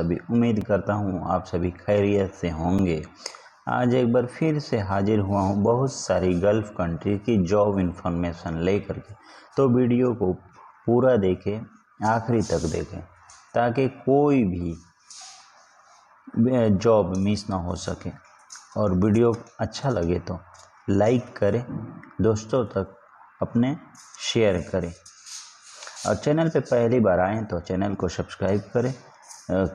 सभी उम्मीद करता हूं आप सभी खैरियत से होंगे आज एक बार फिर से हाजिर हुआ हूं बहुत सारी गल्फ कंट्री की जॉब इन्फॉर्मेशन लेकर के तो वीडियो को पूरा देखें आखिरी तक देखें ताकि कोई भी जॉब मिस ना हो सके और वीडियो अच्छा लगे तो लाइक करें दोस्तों तक अपने शेयर करें और चैनल पे पहली बार आएँ तो चैनल को सब्सक्राइब करें